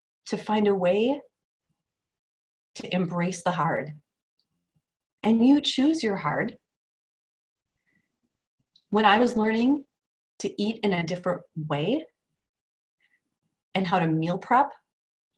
to find a way to embrace the hard. And you choose your hard. When I was learning to eat in a different way and how to meal prep,